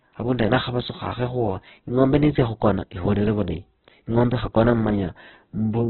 havundu henaho khavasu khaakhekhuho, ing'ombe niitsia khukona ihulile vulahi. Ing'ombe ikhakona manya muu